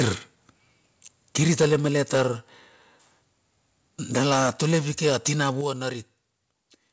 Tir itale malet tar dala tole vikia a tina vua narit,